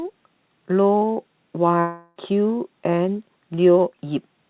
Loh Wai Kiew and Leo Yip